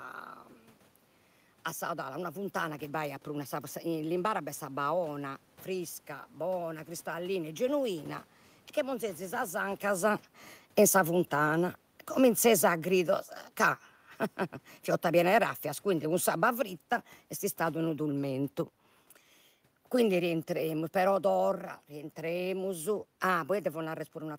a sa 'odale una funtana chi b'aiat in Limbara, b'est s'abba 'ona, frisca bona, cristallina e genuina e che ponzesi sas ancas in sa funtana, cominzesi a gridos, ca fio tota piena 'e raffias quindi cun s'abba fritta est istadu unu turmentu, quindi rientremus, però torra rientremus, ah poi devo narrer puru